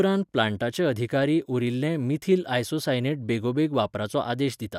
उपरांत प्लांटाचे अधिकारी उरिल्लें मिथिल आयसोसायनेट बेगोबेग वापरपाचो आदेश दितात.